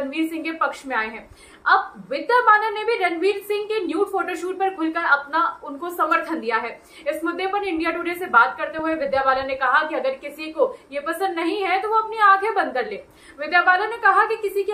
रणवीर सिंह के पक्ष में आए हैं अब विद्या बानर ने भी रणवीर सिंह के न्यूड फोटोशूट पर खुलकर अपना उनको समर्थन दिया है इस मुद्दे पर इंडिया टुडे से बात करते हुए विद्या बालन ने कहा कि अगर किसी को ये पसंद नहीं करनी है तो वो अपनी आंखें बंद कर ले विद्या बालन ने कहा कि किसी की